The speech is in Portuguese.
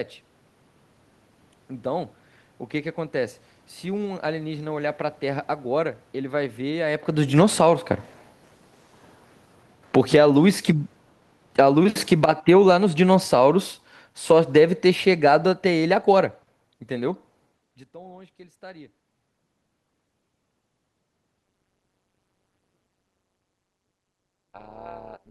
Então, o que que acontece? Se um alienígena olhar para a Terra agora, ele vai ver a época dos dinossauros, cara. Porque a luz que a luz que bateu lá nos dinossauros só deve ter chegado até ele agora, entendeu? De tão longe que ele estaria. Ah,